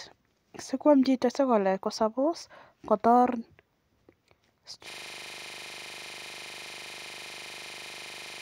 (chokolet)yacheii kotor